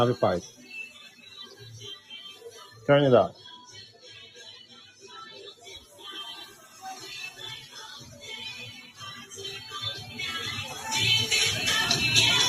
off the pipe. Turn it off.